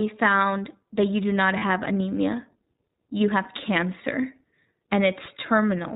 found that you do not have anemia. You have cancer and it's terminal,